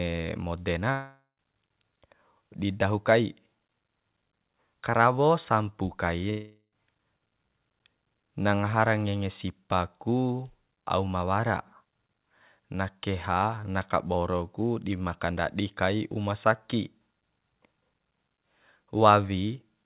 bune mode na da dahu kai karawo sampu kain na ngaha ra ngenge sipa ku au ma wara na keha na kaboro ku di ma kandadi kai uma saki wawi